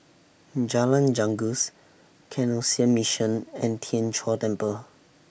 Jalan Janggus Canossian Mission and Tien Chor Temple